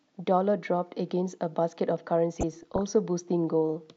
dollar dropped against a basket of currencies also boosting gold